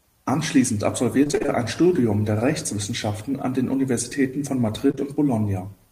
Anschließend absolvierte er ein Studium der Rechtswissenschaften an den Universitäten von Madrid und Bologna.